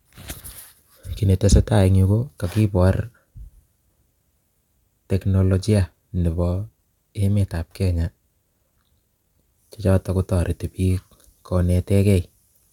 Kiy neteseitai eng yu kakibor technologia nebo emetab kenya chotok kotareti bik konetegei